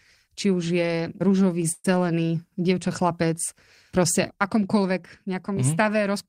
či už je rúžový, zelený, dievča, chlapec, proste akomkoľvek nejakom mm-hmm. stave,